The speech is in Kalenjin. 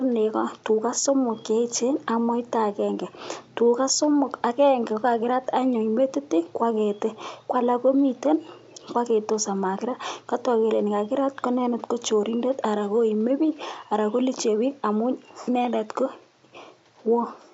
tugaah somok che eecheen ak moita agenge tugaah somok ko agenge ko kakiraat eng metit ii ko alaak komiteen ko agetos ak makiraat kataak kole nekikiraat ko inendet ko choribdeet anan koimee biik Ara ko luchee biik amuun inendet ko wooh.